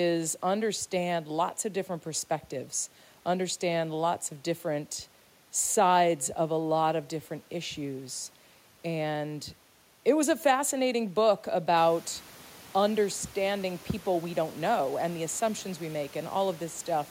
is understand lots of different perspectives, understand lots of different sides of a lot of different issues. And it was a fascinating book about understanding people we don't know and the assumptions we make and all of this stuff.